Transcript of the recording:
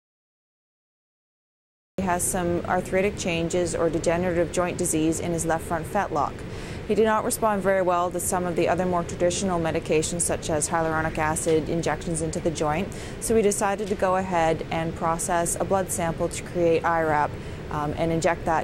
he has some arthritic changes or degenerative joint disease in his left front fetlock. He did not respond very well to some of the other more traditional medications, such as hyaluronic acid injections into the joint. So we decided to go ahead and process a blood sample to create IRAP um, and inject that